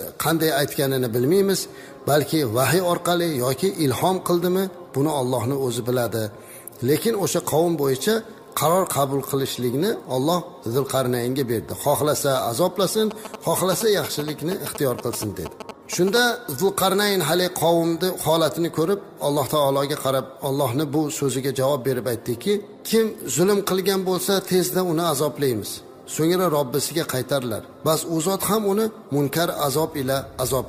qanday aytganini bilmaymiz balki vahiy orqali yoki ilhom qildimi buni ollohni o'zi biladi lekin o'sha qavm bo'yicha qaror qabul qilishlikni olloh zilqarnaynga berdi xohlasa azoblasin xohlasa yaxshilikni ixtiyor qilsin dedi shunda zulqarnayn hali qavmni holatini ko'rib alloh taologa qarab allohni bu so'ziga javob berib aytdiki kim zulm qilgan bo'lsa tezda uni azoblaymiz so'ngra robbisiga qaytarlar bas u zot ham uni munkar azob ila